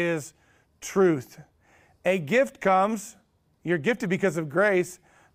is truth. A gift comes, you're gifted because of grace,